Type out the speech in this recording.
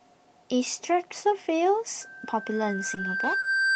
is Strepsils popular in Singapore